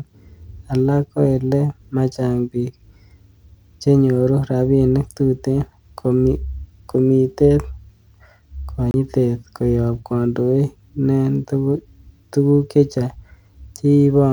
alak ko ele machang bik, bik chenyoru rabinik tuten, komitet konyitet koyob kondoik neen tuguk chechang chekibongoni